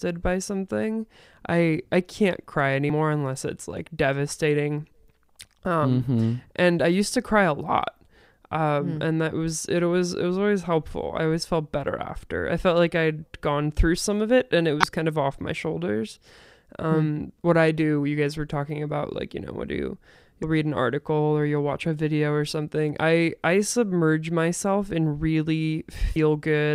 by something, I I can't cry anymore unless it's like devastating. Um, mm-hmm. and I used to cry a lot. Um, mm. and that was it was it was always helpful. I always felt better after. I felt like I'd gone through some of it and it was kind of off my shoulders. Hmm. Um, What I do, you guys were talking about, like, you know, what do you, you'll read an article or you'll watch a video or something. I, I submerge myself in really feel good,